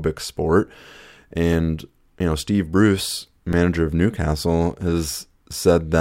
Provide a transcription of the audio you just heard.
sport, and you know, Steve Bruce, manager of Newcastle, has said